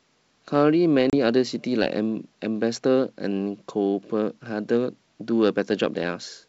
currently many other city like am am bastard and coper harder do a better job than us